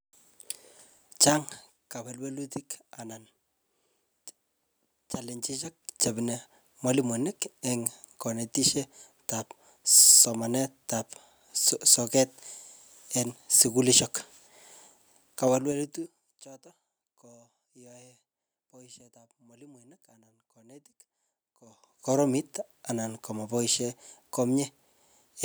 Chang kowelwelutik ana challenges chebune mwalimuinik en konetishetab somanetab sokat en sukulishek choton kowelwelutik choton koyoe boishetab mwalimuinik ana kinetin kikoromit anan komoboishe komie